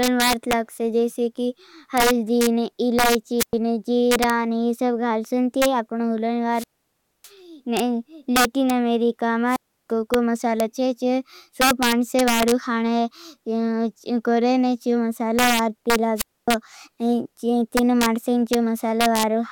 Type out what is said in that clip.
उलन वारत लाक्से। जैसे कि हल्दी लेइशी टू घिरा एने यीसब घालेशन ती है लन लेसे ती थो हिड़ान अमेरीका कोकोमसाला छे। सुप मांट्से वारू खाणे कुरे ने चु। मसालो और पी लागेको आएंटीन मांटसे इंचो मसालो वारू।